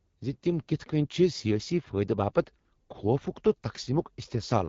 ز تم کِتھ کٕنۍ چھ سیٲسی فٲیدٕ باپتھ خوفک تہٕ تقسیٖمک استحصال